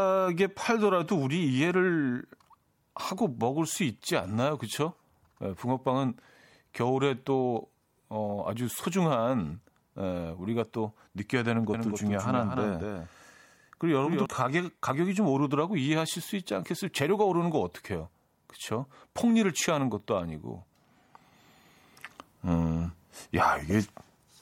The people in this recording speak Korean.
비싸게 팔더라도 우리 이해를 하고 먹을 수 있지 않나요? 그렇죠? 붕어빵은 겨울에 또 어, 아주 소중한 에, 예, 우리가 또 느껴야 되는 것들 중에 하나인데 그리고 여러분도 가격 가격이 좀 오르더라고 이해하실 수 있지 않겠어요? 재료가 오르는 거 어떡해요? 그렇죠? 폭리를 취하는 것도 아니고. 음. 야, 이게